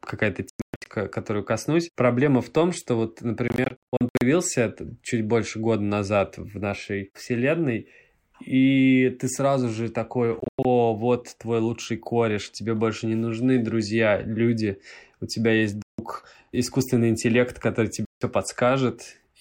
какая-то тематика, которую коснусь. Проблема в том, что вот, например, он появился чуть больше года назад в нашей вселенной, и ты сразу же такой, о, вот твой лучший кореш, тебе больше не нужны друзья, люди, у тебя есть друг, искусственный интеллект, который тебе все подскажет,